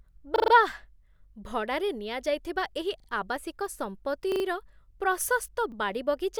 ବାଃ, ଭଡ଼ାରେ ନିଆଯାଇଥିବା ଏହି ଆବାସିକ ସମ୍ପତ୍ତିର ପ୍ରଶସ୍ତ ବାଡ଼ିବଗିଚା,